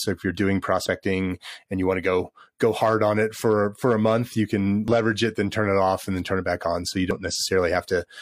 So if you're doing prospecting and you want to go go hard on it for for a month, you can leverage it, then turn it off, and then turn it back on. So you don't necessarily have to